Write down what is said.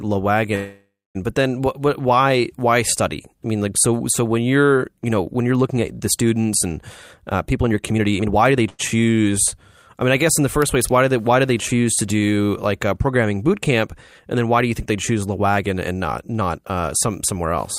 Wagon, but then what, what why why study? I mean, like so so when you're you know when you're looking at the students and uh, people in your community, I mean, why do they choose? I mean, I guess in the first place, why do they why do they choose to do like a programming boot camp, and then why do you think they choose Wagon and not not uh, some somewhere else?